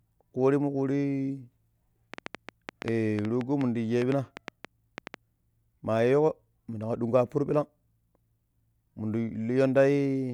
ƙurimu ƙuri i, ee rogo minu dang sheɓina mayiiƙo minun waa ɗungo appuru ɓirang minun dang liiyon